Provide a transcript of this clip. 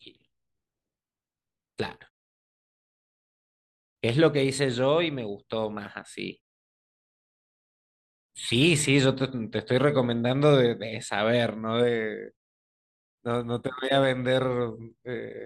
Claro, es lo que hice yo y me gustó más así. Sí, sí, yo te, te estoy recomendando de, de saber, ¿no? De, no, no te voy a vender eh,